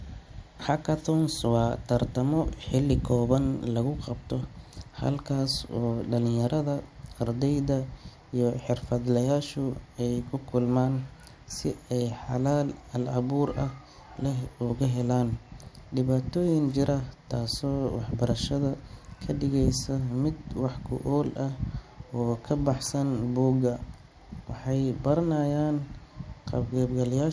Hackathons waa tartamo xilli kooban lagu qabto halkaas oo dhalinyarada, ardayda, iyo xirfadlayaashu ay ku kulmaan si ay xalal hal-abuur leh ugu helaan dhibaatooyin jira, taasoo waxbarashada ka dhigaysa mid wax ku ool ah oo ka baxsan buugga. Waxay barayaan ka qaybgalayaasha